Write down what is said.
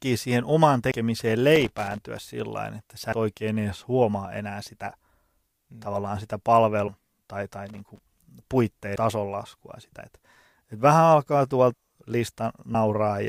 siihen omaan tekemiseen leipääntyä sillä että sä oikein edes huomaa enää sitä mm. tavallaan sitä palvelun tai, tai niin kuin puitteiden tason laskua sitä. Et, et vähän alkaa tuolta lista nauraa